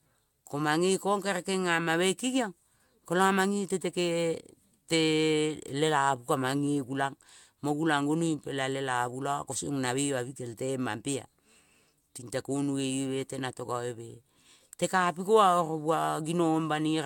Ko mange kong kere kemamame kengiong kola mange te le lavu kumang nge gulang. Mo gulang gonoiung pela lelavula song na beva bikel temampea ping te konogeieme te. Natongaveme te kapikoa oro bua ginong banoi